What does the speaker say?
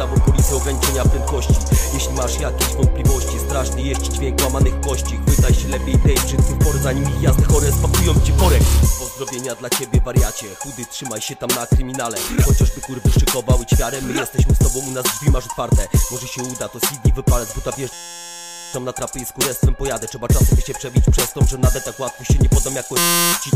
prawo policji ograniczenia prędkości Jeśli masz jakieś wątpliwości Straszny jest dźwięk łamanych kości Chwytaj się lepiej tej brzydkiej pory Zanim ich jazdy chore spakują ci porek Pozdrowienia dla ciebie wariacie Chudy trzymaj się tam na kryminale Chociażby kurwy szykowały ćwiarem My jesteśmy z tobą, u nas drzwi masz otwarte Może że się uda To CD wypalę z buta, wjeżdżam na trapy i z kurestwem pojadę Trzeba czasem się przebić przez tą nadę Tak łatwo się nie podam jakości,